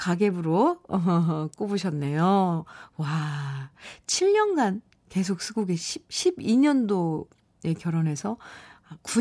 가계부로 어, 꼽으셨네요. 와, 7년간 계속 쓰고 계시, 12년도에 결혼해서